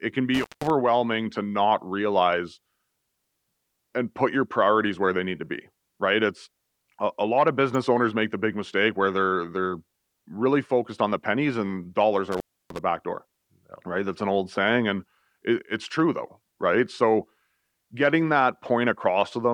it can be overwhelming to not realize and put your priorities where they need to be right it's a, a lot of business owners make the big mistake where they're they're really focused on the pennies and dollars are back door. Right? That's an old saying and it, it's true though, right? So getting that point across to them